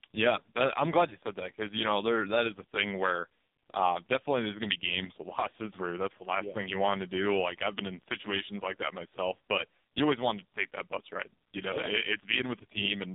Yeah, that, I'm glad you said that because you know there that is a thing where uh, definitely, there's going to be games, losses where that's the last yeah. thing you want to do. Like I've been in situations like that myself, but you always want to take that bus ride. You know, yeah. it, it's being with the team, and